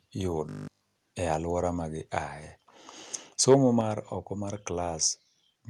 yudo e alwora ma giaye. Somo mar oko mar klas